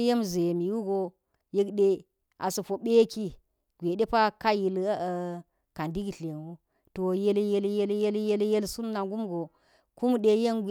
ka̱yem zeh mi wu go yek de asa̱ po peki gwe ddepa ka yil ka ndictlen go vel yel yel sut na gum go kumde yen go